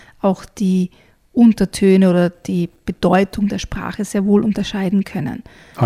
auch die Untertöne oder die Bedeutung der Sprache sehr wohl unterscheiden können.